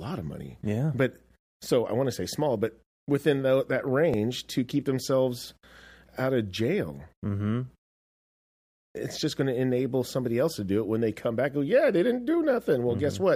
lot of money. Yeah. But so I want to say small, but within the, that range to keep themselves out of jail. hmm It's just going to enable somebody else to do it when they come back. Go, yeah, they didn't do nothing. Well, mm-hmm. guess what?